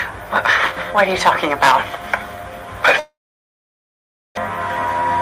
What are you talking about? I